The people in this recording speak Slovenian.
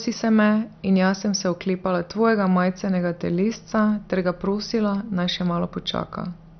si se me in jaz sem se oklepala tvojega majcenega telesca ter ga prosila, naj še malo počaka.